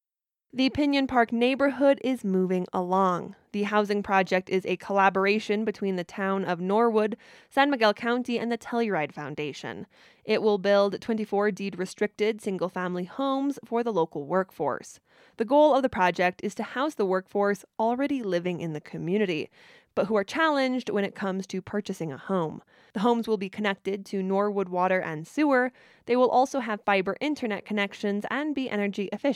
The Pinion Park neighborhood is moving along. The housing project is a collaboration between the town of Norwood, San Miguel County, and the Telluride Foundation. It will build 24 deed restricted single family homes for the local workforce. The goal of the project is to house the workforce already living in the community but who are challenged when it comes to purchasing a home. The homes will be connected to Norwood water and sewer. They will also have fiber internet connections and be energy